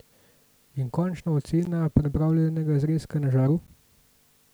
In končna ocena pripravljenega zrezka na žaru?